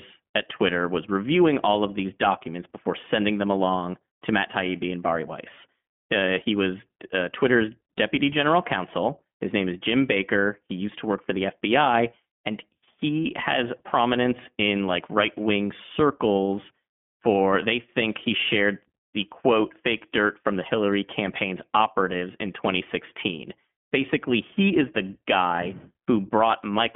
at Twitter was reviewing all of these documents before sending them along to Matt Taibbi and Bari Weiss. Uh, he was uh, Twitter's deputy general counsel. His name is Jim Baker. He used to work for the FBI, and he has prominence in like right wing circles. For they think he shared the quote fake dirt from the Hillary campaign's operatives in 2016. Basically, he is the guy who brought Michael